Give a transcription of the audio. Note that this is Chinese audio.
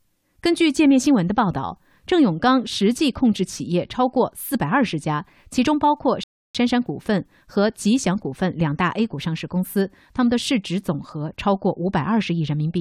根据界面新闻的报道，郑永刚实际控制企业超过四百二十家，其中包括杉杉股份和吉祥股份两大 A 股上市公司，他们的市值总和超过五百二十亿人民